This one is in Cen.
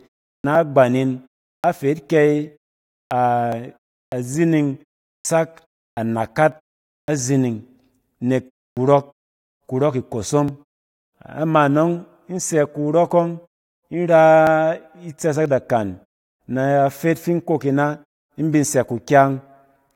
na agban nin, afet kai a azining sak a nukat azining nek kurↄk, kurↄk ikↄsom. Ama nↄng in sɛ kurↄk ↄng in ra itsɛsɛk da kan na afet fin kok ina in bin sɛ kukyang.